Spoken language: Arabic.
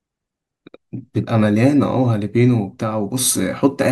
بيبقى مليانه اه هالبينو وبتاع وبص حط اي